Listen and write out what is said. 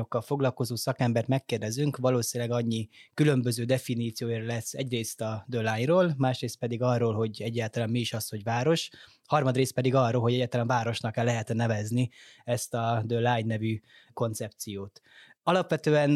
foglalkozó szakembert megkérdezünk, valószínűleg annyi különböző definíciója lesz egyrészt a Dölányról, másrészt pedig arról, hogy egyáltalán mi is az, hogy város, harmadrészt pedig arról, hogy egyáltalán városnak -e lehet -e nevezni ezt a Dölány nevű koncepciót. Alapvetően